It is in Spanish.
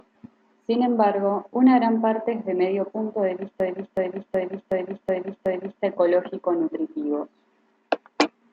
Sin embargo, una gran parte es de medio punto de vista ecológico nutritivos.